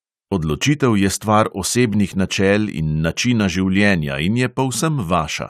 Odločitev je stvar osebnih načel in načina življenja in je povsem vaša.